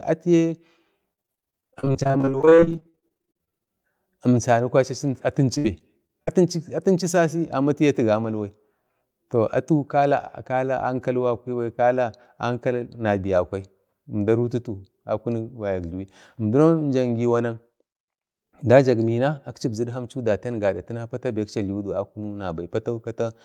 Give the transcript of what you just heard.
atiye imcha malwai kwari atiyi atunchi bai, atunchi sasi amma atiye atu gamalwai kala ankal wakibai kala ankal nabiyakwai əmda rutatu akunik vaya diye; əmdinau jak Ngiwanak da jak mina akchibzu idkatku gaskwaka adak patabe akchajliwu nabai